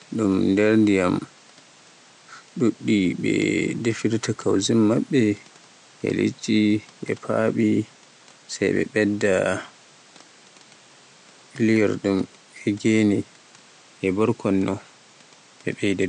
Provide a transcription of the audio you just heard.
ɗun nder ndiyam ɗuɗɗi. Ɓe defirta cuisine maɓɓe e liɗɗi e faɓi, sey ɓe ɓeyda liyorɗum e gene e borkonno ɓe ɓeyda